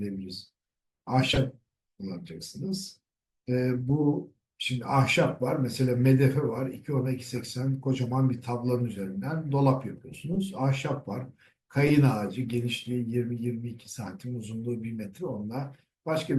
Ahşap kullanacaksınız. E, bu şimdi ahşap var. Mesela medefe var. iki ona iki seksen, kocaman bir tablanın üzerinden dolap yapıyorsunuz. Ahşap var. Kayın ağacı genişliği yirmi yirmi iki santim uzunluğu bir metre. Onunla başka